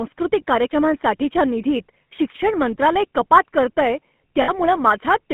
सांस्कृतिक कार्यक्रमांसाठीच्या निधीत शिक्षण मंत्रालय कपात करतंय त्यामुळं माझा